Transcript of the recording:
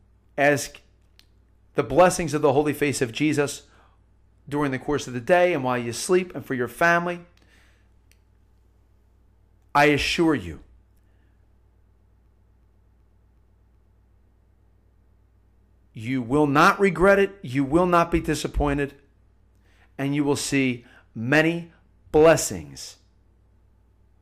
Ask the blessings of the Holy Face of Jesus during the course of the day and while you sleep and for your family. I assure you, you will not regret it, you will not be disappointed, and you will see many blessings